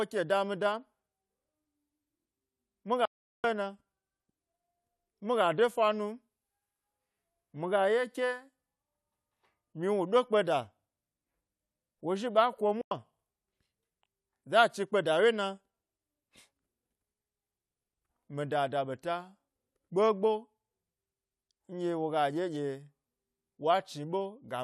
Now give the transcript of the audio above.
ke dami dan miga ɓe na, miga de fanu m, miga ye ke miwnu ɗo kpeda wozhi ɓa komwa, za a chi kpeda ye na mida, da ɓeta gbo gbo nɗye woga ɗye ɗye wa chni ɓe ga